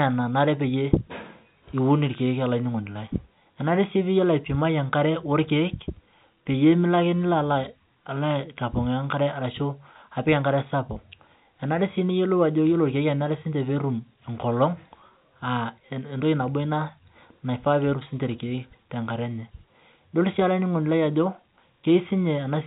enanare pee Eun irkeek enare siipiu eyiolo aipima enkare orkeek pee Milo ake nilo alo aitapongooo enkare ashu alo apik enkare sapuk enare sii niyiolou Ajo ore irkeek enare netum enkolong aa entoki nabo ena naifaa pee etum siniche irkeek tenkata enye edol sii Ajo keyieu sininye